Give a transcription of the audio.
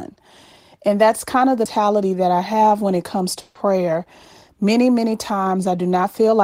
And that's kind of the mentality that I have when it comes to prayer. Many, many times I do not feel